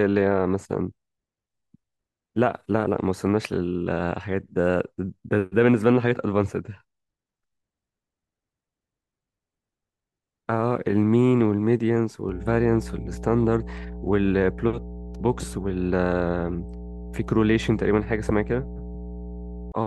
اللي هي مثلا لا لا لا ما وصلناش للحاجات ده ده, ده بالنسبه لنا حاجات ادفانسد اه المين والميديانس والفاريانس والستاندرد والبلوت بوكس وال في كروليشن تقريبا حاجه اسمها كده اه